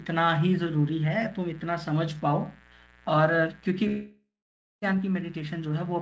इतना ही जरूरी है तुम इतना समझ पाओ और क्योंकि ज्ञान की मेडिटेशन जो है वो